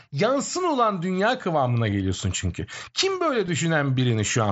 yansın olan dünya kıvamına geliyorsun çünkü. Kim böyle düşünen birini şu an